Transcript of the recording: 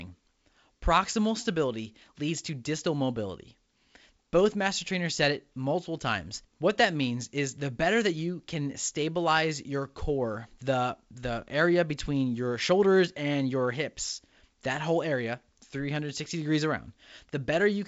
Proximal stability leads to distal mobility. Both master trainers said it multiple times. What that means is the better that you can stabilize your core, the the area between your shoulders and your hips, that whole area, 360 degrees around. The better you